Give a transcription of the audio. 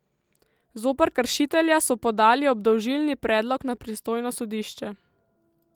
Zoper kršitelja so podali obdolžilni predlog na pristojno sodišče.